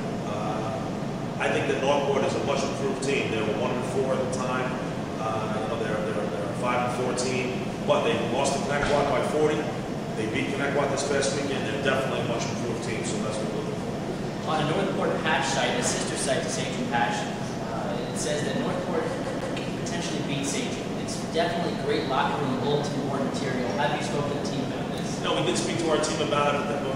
I think that Northport is a much improved team. They were one and four at the time. Uh, you know, they're, they're, they're five and four team, but they lost to Connetquot by 40. They beat Connetquot this past weekend. They're definitely a much improved team, so that's what we're looking for. On the Northport Patch site, a sister site to Sachem Patch, uh, it says that Northport can potentially beat Sachem. It's definitely great locker room bulletin board material. Have you spoken to the team about this? No, we did speak to our team about it, but